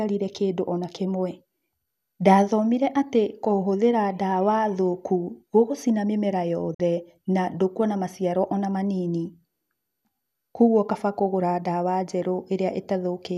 kĩndũ ona kĩmwe. Ndathomire atĩ kũhũthĩra ndawa thũku gũgũcina mĩmera yothe na ndũkuona maciaro ona manini, kwoguo kaba kũgũra ndawa njerũ ĩrĩa ĩtathũkĩte.